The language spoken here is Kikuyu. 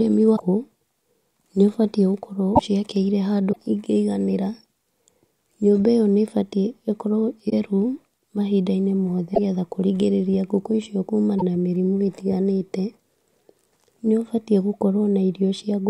ũrĩmi wa ngũkũ nĩũbatie gũkorwo ũciakĩire handũ ingĩiganĩra. Nyũmba iyo nĩbatiĩ ĩkorwo ĩtheru mahinda-inĩ mothe, nĩgetha kũringĩrĩria ngũkũ icio kumana na mĩrimũ itiganĩte. Nĩũbatiĩ gũkorwo na irio cia